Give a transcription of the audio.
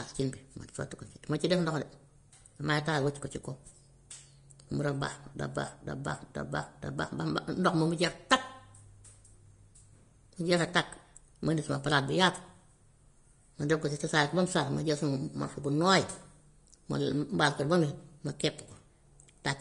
cin bi ma sotti ko ci, du ma ci def ndox de damay taal wocc ko ci kaw mu da bax, da bax, da bax, da bax, da bax, ba mba- ndox mi mu jeex tak bu jeexee tàkk ma indi sama palaat bu yaatu ma def ko si ci ko saaf ba mu saaf ma jël sama morso bu nooy ma mbaal ko bo ne ma kepp ko taaj